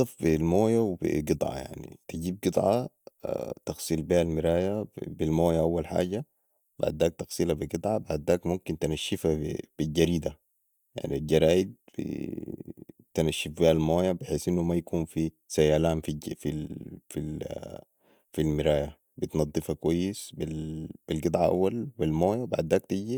بي مويه وبي قطعه يعني تجيب قطعة تغسل بيها المرايه بي المويه اول حاجه بعداك تغسلا بي قطعة بعداك ممكن تنشفا بي الجريدة يعني الجرائد تنشف بيها المويه بحيث انو مايكون في سيلان في المرايه بتنضفا كويس بي القطعه اول وبي المويه بعداك تجي